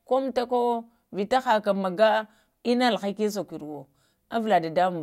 ko matakawo vita həka magawo ənna alhakae sakorowo əghala dadamuŋ,